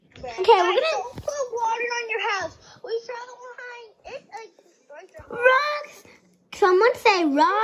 Okay, we're gonna put water on your house. We saw the line. It's like your Rocks! Someone say rocks.